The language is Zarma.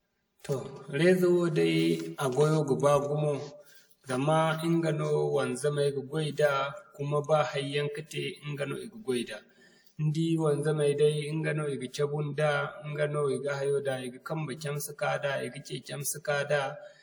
Toh reza woo day, a gwayo ga baa gumo zama ɲga no wanzamay ga goy da, kuma ba hay yaŋ ka te ɲga no i ga goy da. Ni di wanzamay day ɲga no i ga cabu nda, ɲga no i ga hayo da i ga kambe camse ka da, i ga cee camse ka da,